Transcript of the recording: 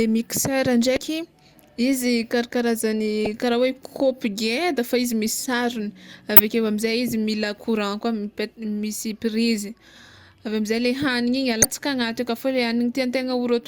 Le mixeur ndraiky, izykarakarazany kara hoe kaopy ngeda fa izy misy sarony, avekeo amizay izy mila courant mipet- misy prizy, aveo amizay le hagniny igny alatsaka agnaty aka fa le hagniny tiantegna ho